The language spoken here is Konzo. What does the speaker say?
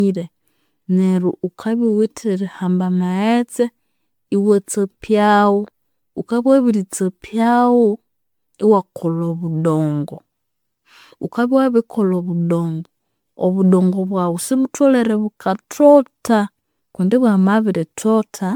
Neryo wukabya ighuwithe erihamba amaghetse iwatsapyaghu, ghukabya wabiritsapyaghu, iwakolha obudongo, wukabya wabirikolha obudongo, obudongo bwaghu sibutholere bukathotha kundi bwamabirithotha,